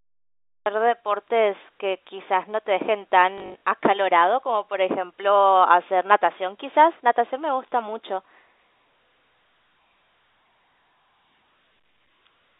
hacer deportes que quizás no te dejen tan acalorado, como por ejemplo hacer natación quizás. Natación me gusta mucho.